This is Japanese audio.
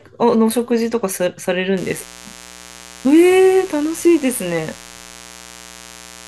あの、お食事とかさ、されるんですえー、楽しいですね。